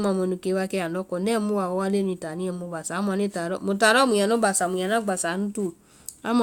muã mɔɛ nu kee wa kɛ andɔ kɔnɛɛ mu woa wáa leŋɛ nuĩ táa anu yɛ mu basa. Amu anui táa- mu táa lɔɔ muĩ anu basa muĩ anuã gbassaa nu túu, amu